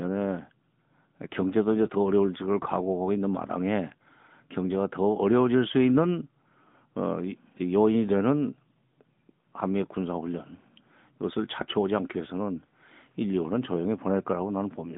금년에 경제도 이제 더 어려울 지을 각오하고 있는 마당에 경제가 더 어려워질 수 있는 어, 요인이 되는 한미 군사훈련 이것을 자초하지 않기 위해서는 1, 2월은 조용히 보낼 거라고 나는 봅니다.